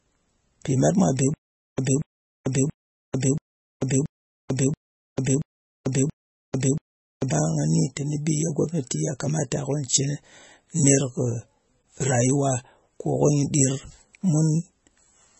Mpì mat mwa bē nga ni teni bi ye gomnati ya kamata ko nyɨ cɨn ner kɨ ràyuwa kò ko nyɨ ɗir mun